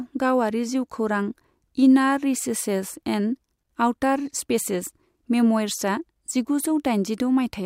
गावारि जिउखौरां, इनार रिसेसेस एन्ड आवटार स्पेसेस, मेम'इर्सआ जिगुजौ दाइनजिद' माइथायाव